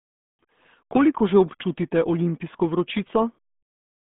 Koliko že občutite olimpijsko vročico?